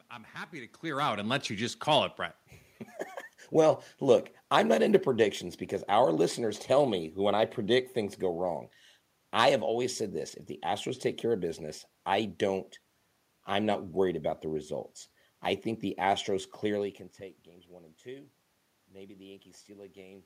I'm happy to clear out and let you just call it, Brett. Well, look, I'm not into predictions because our listeners tell me when I predict things go wrong. I have always said this if the Astros take care of business, I don't, I'm not worried about the results. I think the Astros clearly can take games one and two, maybe the Yankees steal a game,